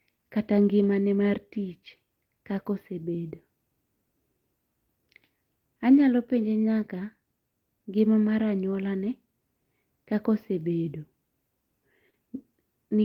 kata ngimane mar tich kaka osebedo. Anyalo penje nyaka ngima mar anyuola ne kaka osebedo